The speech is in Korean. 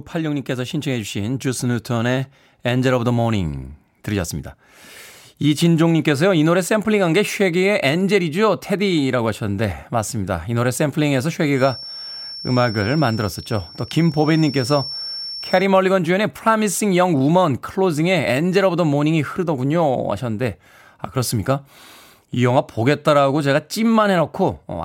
1986님께서 신청해 주신 주스 뉴턴의 Angel of the Morning 들으셨습니다. 이진종님께서요. 이 노래 샘플링한 게 쉐기의 엔젤이죠. 테디라고 하셨는데 맞습니다. 이 노래 샘플링해서 쉐기가 음악을 만들었었죠. 또 김보배님께서 캐리 멀리건 주연의 Promising Young Woman 클로징에 엔젤 오브 더 모닝이 흐르더군요 하셨는데 아 그렇습니까? 이 영화 보겠다라고 제가 찜만 해놓고 어,